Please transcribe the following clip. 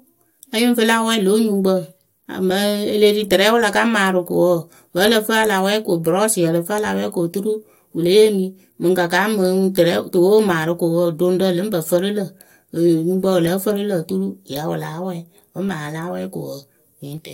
yɨŋ fɨ laŋ wɛɛ loh nyuŋkpǝ mɨŋ e le ri tǝrɛ wɨ la ka maarɨ ko wǝǝ vǝ́ ǝ lǝ fɨ a la wɛ ko bɨrɔsɩ ǝ lǝ fɨ a la wɛɛ ko oturu wɨ le yeemi mɨŋ ka kaa mɨŋ tɨrɛ tuwe wɨ maarɨ ko wǝǝ doŋrǝ lɨŋ pǝ fǝrɨ lǝ̈ lö nyuŋkpǝ wɨ lǝ́ǝ fǝrɨ lǝ̈ oturu ya wɨ láa wɛ. wǝ́ mɨŋ a ya láa wɛɛ ko wǝǝ yɨŋ tɨ